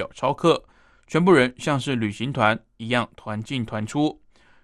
超客。全部人像是旅行团一样团进团出。